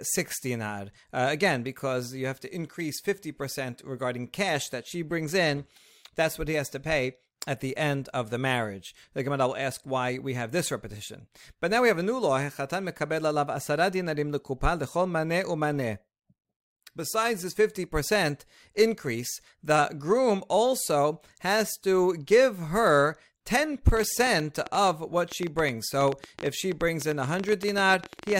six dinar. Uh, again, because you have to increase 50% regarding cash that she brings in, that's what he has to pay at the end of the marriage. The Gemara will ask why we have this repetition. But now we have a new law besides this 50% increase, the groom also has to give her 10% of what she brings. So if she brings in 100 dinar, he has